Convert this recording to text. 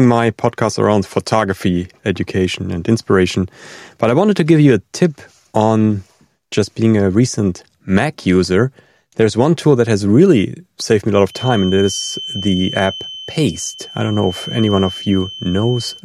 my podcast around photography, education, and inspiration. But I wanted to give you a tip on just being a recent Mac user. There's one tool that has really saved me a lot of time, and that is the app Paste. I don't know if anyone of you knows